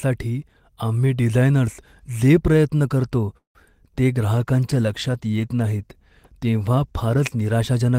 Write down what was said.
आणण्यासाठी आम्ही डिझायनर्स जे प्रयत्न करतो ते ग्राहकांच्या लक्षात येत नाहीत तेव्हा फारच निराशाजनक